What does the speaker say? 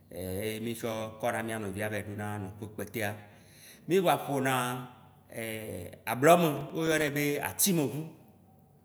mì tsɔ kɔna mìa nɔvia va yi dona ɖe teƒe kpɔtea. Mì gba ƒona ablɔ me, wo yɔ nɛ be atimeʋu,